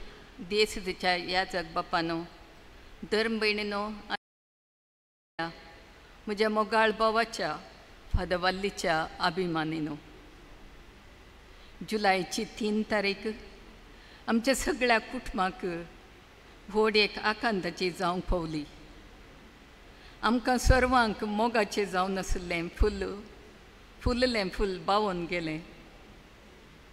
देशच्या या जगबापानो धर्म भयणीनो म्हज्या मोगाळ भावाच्या फादवाल्लीच्या अभिमानीनो जुलायची तीन तारीख आमच्या सगळ्या कुटुंबाक व्हड एक आकांताची जावंक पावली आमकां सर्वांक मोगाचें जावन आसलें फुल फुललें फूल बावन गेलें